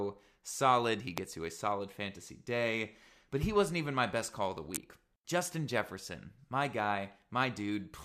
solid. He gets you a solid fantasy day, but he wasn't even my best call of the week. Justin Jefferson, my guy, my dude,